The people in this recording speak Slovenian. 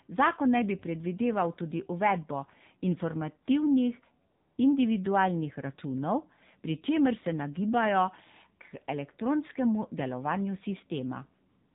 Zakon naj bi predvideval tudi uvedbo informativnih individualnih računov, pri čemer se nagibajo k elektronskemu delovanju sistema.